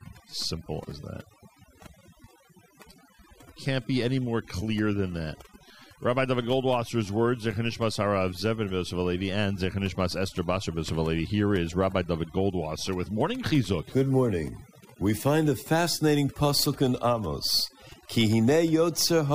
Simple as that. Can't be any more clear than that. Rabbi David Goldwasser's words, Zechanishmas Harav Zevin B'Savalevi and Zechanishmas Esther Basar B'Savalevi. Here is Rabbi David Goldwasser with Morning Chizuk. Good morning. We find a fascinating pasuk in Amos, Kihine Yotzer